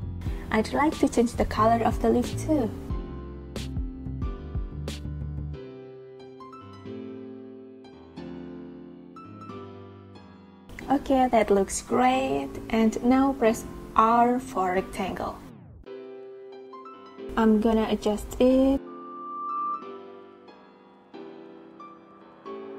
I'd like to change the color of the leaf too. Okay, that looks great. And now press R for rectangle. I'm gonna adjust it.